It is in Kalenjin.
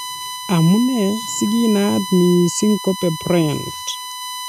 Amunee si kinaat miising Kobe Bryant?